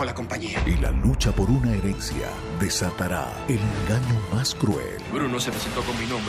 la compañía. Y la lucha por una herencia desatará el engaño más cruel. Bruno se presentó con mi nombre,